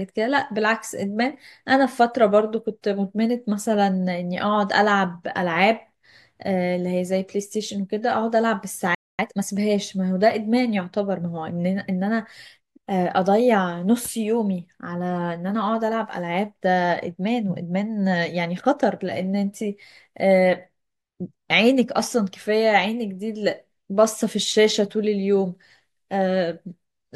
كده لا بالعكس ادمان انا في فتره برضو كنت مدمنه مثلا اني اقعد العب العاب آه، اللي هي زي بلاي ستيشن وكده اقعد العب بالساعات ما اسيبهاش ما هو ده ادمان يعتبر ما هو ان انا إن أنا، آه، اضيع نص يومي على ان انا اقعد العب العاب ده ادمان وادمان آه، يعني خطر لان انت آه، عينك اصلا كفايه عينك دي اللي باصه في الشاشه طول اليوم آه